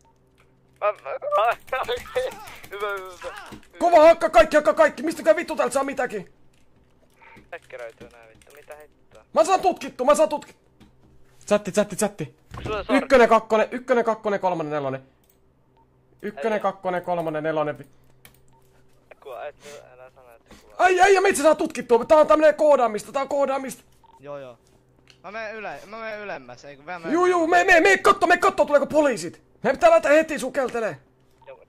Kova hakka kaikki, hakka kaikki. Mistäkään vittu täältä saa mitäkin. Häkkeröityy nää vittu, mitä hittoa. Mä saan tutkittu, mä saan tutkittu. Chatti, chatti, chatti. Ykkönen, kakkonen, ykkönen, kakkonen, kolmonen, nelonen. Ykkönen, kakkonen, kolmonen, nelonen kuva, et, no, älä sano, et kuva. Ai, ai, ja me saa tutkittua, tää on tämmönen koodaamista, tää on koodaamista. Joo, joo. Mä menen yle, mä menen ylemmäs, eikö mä menen... Juu, juu, me, me, me, katso, me katso, tuleeko poliisit. Me pitää lähteä heti sukeltelee. Joo,